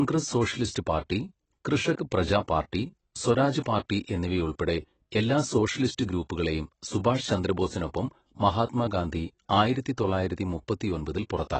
Congress socialist party, Krishak Praja party, Swaraj party എന്നിവയുൾപ്പെടെ എല്ലാ socialist ഗ്രൂപ്പുകളെയും സുഭാഷ് ചന്ദ്രബോസിനൊപ്പം മഹാത്മാഗാന്ധി ആയിരത്തി തൊള്ളായിരത്തി മുപ്പത്തിയൊൻപതിൽ പുറത്താക്കി.